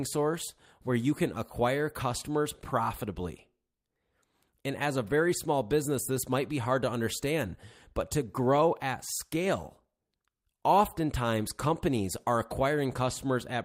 source where you can acquire customers profitably. And as a very small business, this might be hard to understand, but to grow at scale, oftentimes companies are acquiring customers at